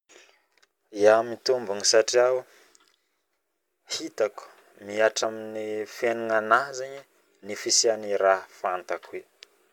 Ya mitombogno satria hitako miatra aminy fiainagna anah zaigny ny fisiany raha fantanko io